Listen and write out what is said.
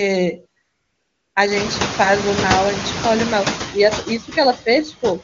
porque a gente faz o mal, a gente escolhe o mal. E essa- isso que ela fez, tipo.